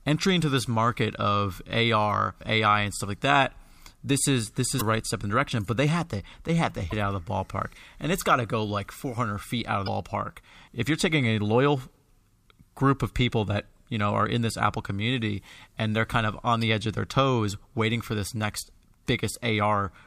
entry into this market of AR, AI, and stuff like that, this is this right step in the direction. But they had to they had to it out of the ballpark, and it's got to go like 400 feet out of ballpark. If you're taking a loyal group of people that you know are in this Apple community and they're kind of on the edge of their toes, waiting for this next biggest AR